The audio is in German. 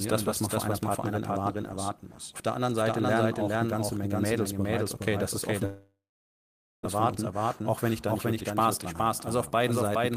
und das ist das, was man von einer Partnerin erwarten muss. Auf der anderen Seite lernen auch eine ganze Menge Mädels bereits, okay, das ist offensichtlich erwarten, auch wenn ich da nicht wirklich Spaß dran habe. Also auf beiden Seiten